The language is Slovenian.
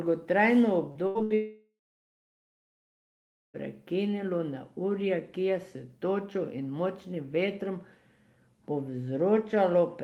Dolgotrajno obdobje prekinilo neurje, ki je s točo in močnim vetrom povzročalo